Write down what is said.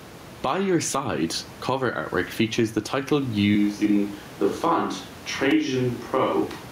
"By Your Side" cover artwork features the title using the font Trajan Pro.